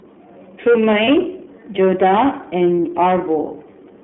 Trumaine Gerda and Arvo